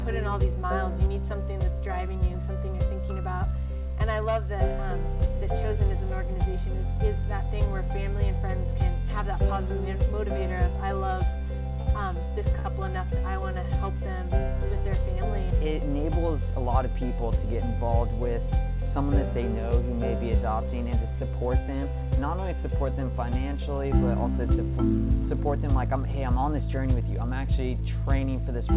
put in all these miles, you need something that's driving you, something you're thinking about. And I love that um, that Chosen as an organization is, is that thing where family and friends can have that positive motivator of I love um, this couple enough that I want to help them it enables a lot of people to get involved with someone that they know who may be adopting and to support them, not only support them financially, but also to support them like, I'm, hey, I'm on this journey with you. I'm actually training for this